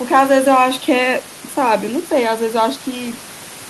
Porque às vezes eu acho que é, sabe, não sei, às vezes eu acho que,